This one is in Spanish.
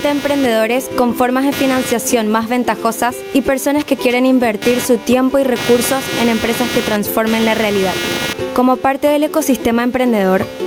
a emprendedores con formas de financiación más ventajosas y personas que quieren invertir su tiempo y recursos en empresas que transformen la realidad. Como parte del ecosistema emprendedor,